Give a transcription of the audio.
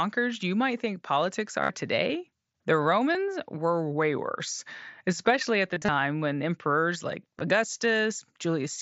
bonkers you might think politics are today, the Romans were way worse, especially at the time when emperors like Augustus, Julius